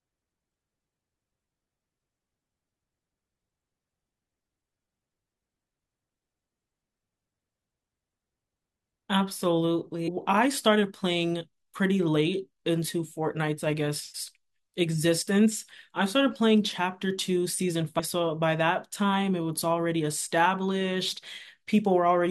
Absolutely. W- I started playing pretty late into Fortnite's, I guess, existence. I started playing Chapter 2, Season 5, so by that time it was already established. People were already